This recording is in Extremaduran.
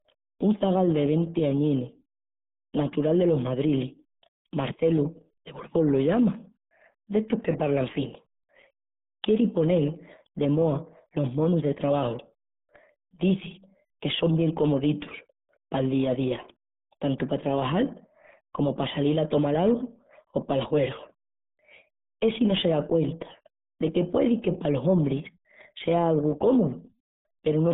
Un zagal de venti añinus, natural delos Madrilis, Marcelu de Borbón lo llaman, d'estus que palran finu, quieri ponel de moa los monus de trabaju. Dizi que son bien comoditus pal día a día, tantu pa trabajal comu pa salil a tomal algu o pala juerga. Essi no se da cuenta de que puedi que palos ombris sea algu cómodu, peru no